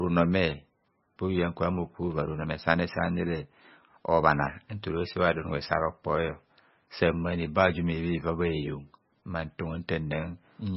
runome bha uyan kwo ko va ranume sanisanire. Obhana ntoro se bha don unwe sa rokpoi san bhana ibo ajum iviva bha eyon mmantama ntana nyi